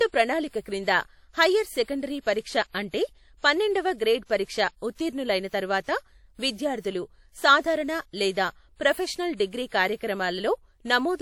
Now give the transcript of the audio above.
ప్రణాళిక క్రింద, higher secondary పరీక్ష అంటే పన్నెండవ గ్రేడ్ పరీక్ష ఉత్తీర్ణులైన తరువాత, విద్యార్థులు సాధారణ లేదా ప్రొఫెషనల్ డిగ్రీ కార్యక్రమాలలో నమోదు